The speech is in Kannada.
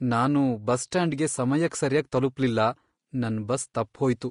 ನಾನು ಬಸ್ ಸ್ಟ್ಯಾಂಡ್ಗೆ ಸಮಯಕ್ ಸರ್ಯಾಗ್ ತಲುಪ್ಲಿಲ್ಲ, ನನ್ ಬಸ್ ತಪ್ಪ್ಹೋಯ್ತು.